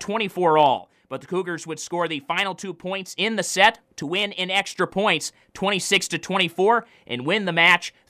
24 all. But the Cougars would score the final two points in the set to win in extra points, 26 to 24, and win the match